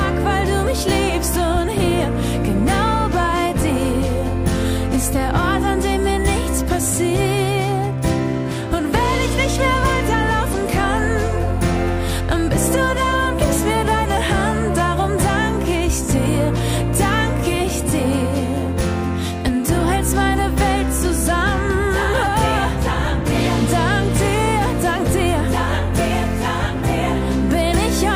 weil du mich liebst. Und hier, genau bei dir, ist der Ort, an dem mir nichts passiert.